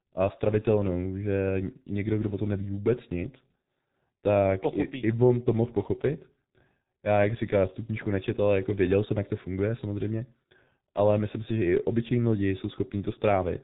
a stravitelnou, že někdo, kdo o tom neví vůbec nic, tak i, i on to mohl pochopit. Já, jak říká, tu knížku nečet, ale jako věděl jsem, jak to funguje samozřejmě. Ale myslím si, že i obyčejní lidi jsou schopni to strávit,